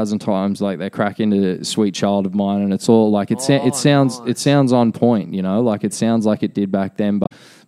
times, like they crack into "Sweet Child O' Mine," and it's all like it, sa- oh, it sounds nice. it sounds on point, you know, like it sounds like it did back then.